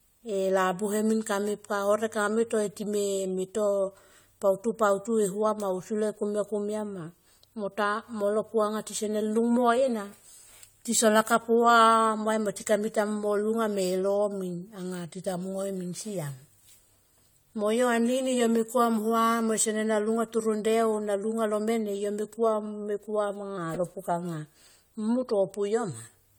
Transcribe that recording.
e labuhe min ka mepka horek anga time toi to pautu pautu e hua ma ausi loi komia ma molo puanga tisane lung moi ena tison lakap huam vai mo tika kata mui mo lunga mo elo min. Siam mo yo anini yo me kuam huam ma mo yo sene lunga taro nde oh sana lunga toro mene yo me kuam me kuam alo pukanga mu to po yo ma